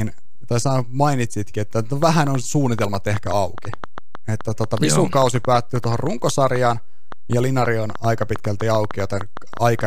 tai sä mainitsitkin, että no, vähän on suunnitelmat ehkä auki. Että tota, visun kausi päättyy tuohon runkosarjaan, ja Linari on aika pitkälti auki, joten aika